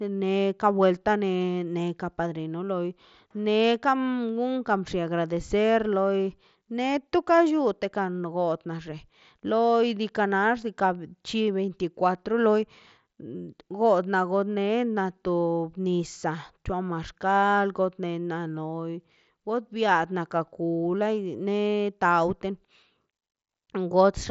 ne ka welta neka ne ne ka padrino loi neka unta agradecer loi neto ka shuta noi ot na xe loi diikaꞌ nax diikaꞌ be chi veinticuatro loi god na got neil a to nisaꞌ chua maxkal a loi bot nia la ka kulne tawnten godxan